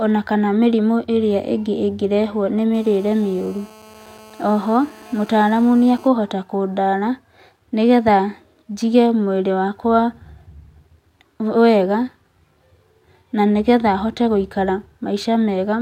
ona kana mĩrimũ ĩrĩa ĩngĩ ĩngĩrehwo nĩ mĩrĩĩre mĩũru. Oho mũtaaramu nĩ ekũhota kũndara nigetha njige mwĩrĩ wakwa wega na nĩgetha hote gũikara maica mega